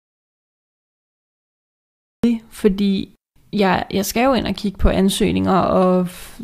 ledig, fordi jeg, jeg skal jo ind og kigge på ansøgninger og